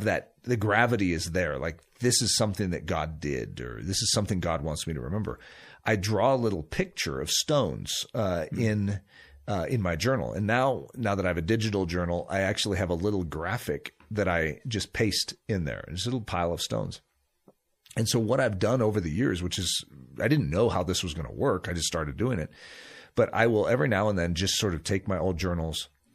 that the gravity is there, like this is something that God did, or this is something God wants me to remember. I draw a little picture of stones uh, mm-hmm. in uh, in my journal. And now, now that I have a digital journal, I actually have a little graphic that I just paste in there. It's a little pile of stones. And so, what I've done over the years, which is, I didn't know how this was going to work. I just started doing it. But I will every now and then just sort of take my old journals